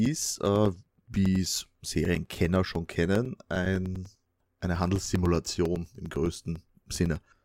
ist, äh, wie es Serienkenner schon kennen, ein, eine Handelssimulation im größten Sinne.